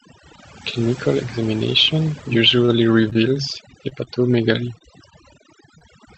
Clinical examination usually reveals hepatomegaly.